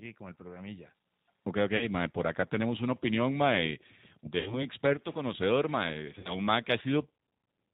aquí con el programilla. Ok, ok, mae, por acá tenemos una opinión, mae, de experto conocedor, mae, o sea, un mae que ha sido,